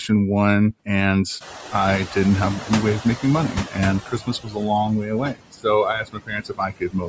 1 and I didn't have any way of making money, and Christmas was a long way away. So I asked my parents if I could mow